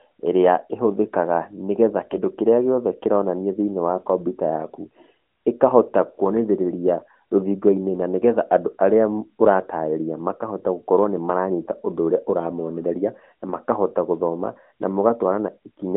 ĩrĩa ĩhũthĩkaga nĩgetha, kĩndũ kĩrĩa kĩronania kampyuta-inĩ yaku, gĩkahota kũonithĩrĩria rũthingo-inĩ nĩgetha andũ arĩa ũratarĩria, makahota gũkorwo nĩ maranyita ũndũ ũrĩa ũramonereria, na makahota gũthoma, na mũgatwarana ikinya